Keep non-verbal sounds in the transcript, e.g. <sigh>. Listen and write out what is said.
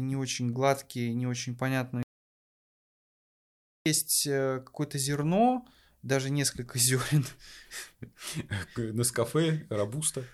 не очень гладкие, не очень понятные есть э, какое-то зерно, даже несколько <laughs> зерен. Нескафе, рабуста.